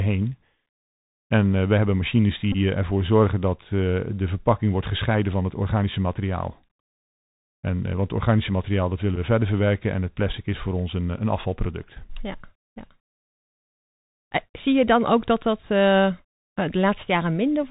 heen. En we hebben machines die ervoor zorgen dat de verpakking wordt gescheiden van het organische materiaal. En, want organische materiaal dat willen we verder verwerken en het plastic is voor ons een, een afvalproduct. Ja, ja. Zie je dan ook dat dat eh, de laatste jaren minder